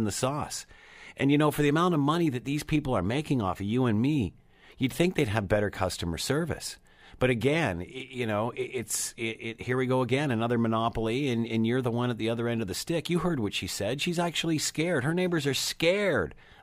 in the sauce. And you know, for the amount of money that these people are making off of you and me, you'd think they'd have better customer service. But again, you know, it's it, here we go again, another monopoly, and, and you're the one at the other end of the stick. You heard what she said. She's actually scared. Her neighbors are scared